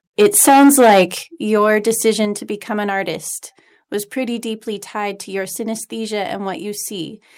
It sounds like your decision to become an artist was pretty deeply tied to your synesthesia and what you see.